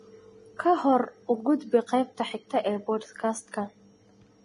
ka hor u gudub qaybta xigta ee podcast-kan